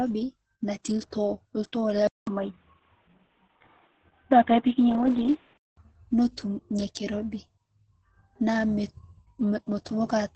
nairobii natii ltoo ltoo le lchumai. Duaa pee epiik nia ng'oji netuum nia nkirobii naa meitumokii